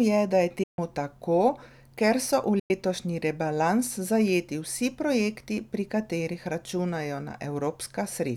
je, da je temu tako, ker so v letošnji rebalans zajeti vsi projekti, pri katerih računajo na evropska